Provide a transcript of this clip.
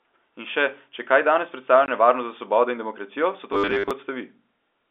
In še: "Če kaj danes predstavlja nevarnost za svobodo in demokracijo, so to ljudje, kot ste vi.